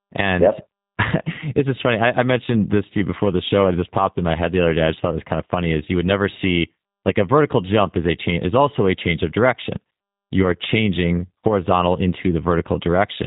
And yep. it's just funny. I, I, mentioned this to you before the show, and this popped in my head the other day. I just thought it was kind of funny. Is you would never see like a vertical jump is a change is also a change of direction. You are changing horizontal into the vertical direction,